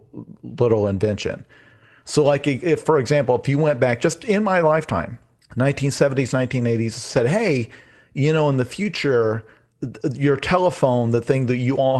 little invention. So, like, if for example, if you went back just in my lifetime, 1970s, 1980s, said, "Hey, you know, in the future." your telephone, the thing that you all